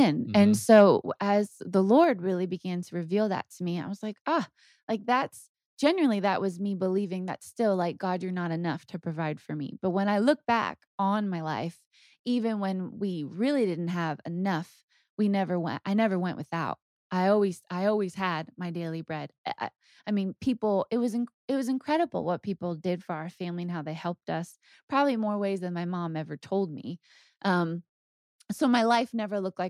in. Mm-hmm. And so as the Lord really began to reveal that to me, I was like, ah, like that's genuinely that was me believing that still like God, you're not enough to provide for me. But when I look back on my life, even when we really didn't have enough, we never went, I never went without. I always I always had my daily bread. Eh, I, I mean, people it was in, it was incredible what people did for our family and how they helped us, probably more ways than my mom ever told me. Um, so my life never looked like